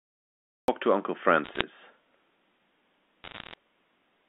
talk to Uncle Francis.